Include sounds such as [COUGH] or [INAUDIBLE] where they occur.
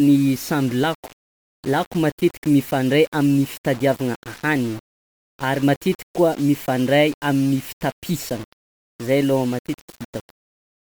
[HESITATION] samby lako: lako matetiky mifandray amin'ny fitadiavagna ahanigny, ary matetiky koa mifandray amin'ny fitapisagna zay laoha matetiky hitako.